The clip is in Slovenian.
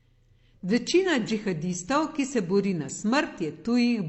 Večina džihadistov, ki se bori na smrt, je tujih